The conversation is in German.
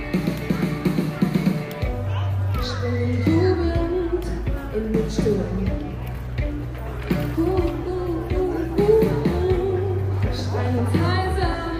Ich bin jubelnd in den Sturm.